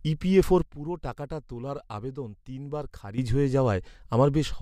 ইপিএফওর পুরো টাকাটা তোলার আবেদন তিনবার খারিজ হয়ে যাওয়ায় আমার বেশ